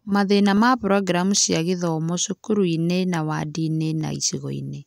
Mathĩna ma programu cia gĩthomo, cukuru-inĩ, na ward-inĩ na icigo-inĩ.